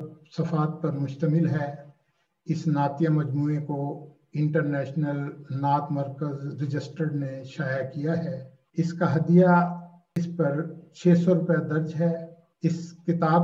सफ़ात पर मुश्तमिल है इस नातिया मजमू को इंटरनेशनल नात मरकज रजिस्टर्ड ने शाया किया है इसका हदिया इस पर छः सौ रुपये दर्ज है इस किताब